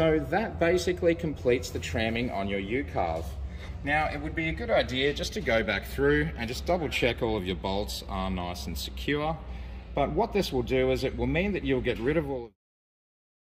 So that basically completes the tramming on your YouCarve. Now it would be a good idea just to go back through and just double check all of your bolts are nice and secure. But what this will do is it will mean that you'll get rid of all of these ridges when you're